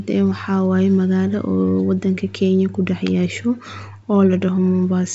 ee waxa waaye magaalo oo waddanka Kenya ku dhaxayaashu. Oo la dhahmo Mombasa